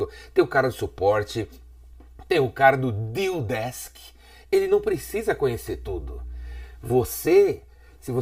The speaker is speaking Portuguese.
tem o cara do suporte, tem o cara do deal desk. Ele não precisa conhecer tudo. Você se